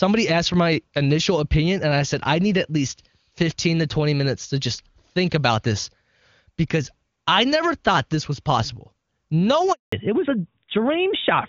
Somebody asked for my initial opinion and I said I need at least 15 to 20 minutes to just think about this because I never thought this was possible. No one did. It was a dream shot